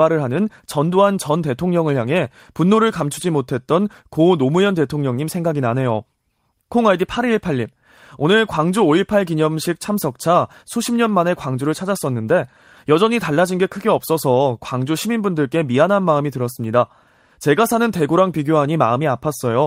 하는 전두환 전 대통령을 향해 분노를 감추지 못했던 고 노무현 대통령님 생각이 나네요. 콩 아이디 8 1 1 8님 오늘 광주 5.18 기념식 참석차 수십 년 만에 광주를 찾았었는데 여전히 달라진 게 크게 없어서 광주 시민분들께 미안한 마음이 들었습니다. 제가 사는 대구랑 비교하니 마음이 아팠어요.